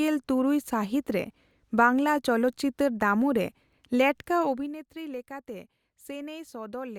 ᱛᱩᱨᱩᱭ ᱥᱟᱹᱦᱤᱛ ᱨᱮ ᱵᱟᱝᱞᱟ ᱪᱚᱞᱚᱛ ᱪᱤᱛᱟᱹᱨ ᱫᱟᱢᱩᱨᱮ ᱞᱮᱴᱠᱟ ᱚᱵᱷᱤᱱᱮᱛᱨᱤ ᱞᱮᱠᱟᱛᱮ ᱥᱮᱱ ᱮᱭ ᱥᱚᱫᱚᱨ